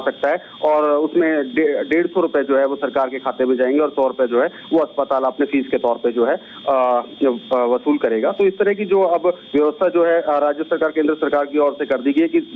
सकता है और उसमें डेढ़ सौ रुपए जो है वो सरकार के खाते में जाएंगे और सौ रुपए जो है वो अस्पताल अपने फीस के तौर पर जो है वसूल करेगा तो इस तरह की जो अब व्यवस्था जो है राज्य सरकार केंद्र सरकार की ओर से कर दी गई है कि